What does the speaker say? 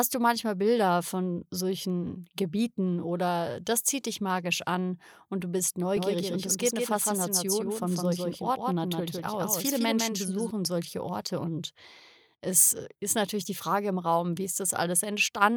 du manchmal Bilder von solchen Gebieten oder das zieht dich magisch an und du bist neugierig und es geht eine Faszination von solchen Orten natürlich aus. Viele Menschen besuchen solche Orte und es äh, ist natürlich die Frage im Raum, wie ist das alles entstanden